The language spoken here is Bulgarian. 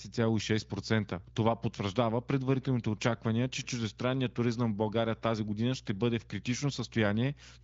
11,6%. Това потвърждава предварителните очаквания, че чужестранният туризъм в България тази година ще бъде в критично състояние,